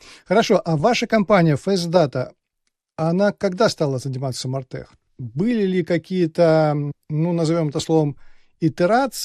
Хорошо, а ваша компания FaceData, она когда стала заниматься Мартех? Были ли какие-то, ну, назовем это словом, итерации?